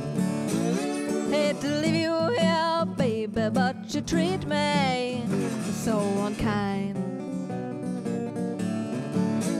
Hate to leave you here, baby, but you treat me so unkind.